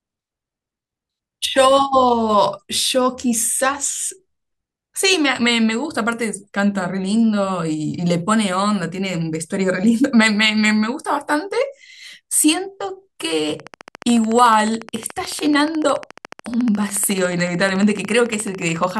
Yo, yo quizás Sí, me, me, me gusta, aparte canta re lindo y, y le pone onda, tiene un vestuario re lindo. Me, me, me, me gusta bastante. Siento que igual está llenando un vacío, inevitablemente, que creo que es el que dejó